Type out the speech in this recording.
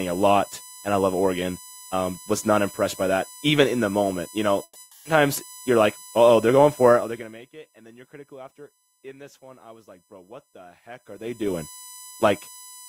a lot and I love Oregon, um, was not impressed by that. Even in the moment, you know, sometimes you're like, oh, they're going for it. Are they going to make it? And then you're critical after. In this one, I was like, bro, what the heck are they doing? Like,